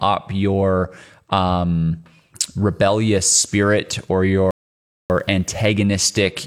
up your. Um, rebellious spirit or your antagonistic,